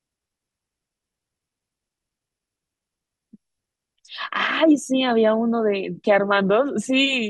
Ay, sí, había uno de que Armando, sí,